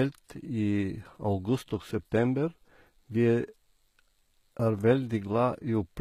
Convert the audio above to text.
i august og september, vi er veldig glad i å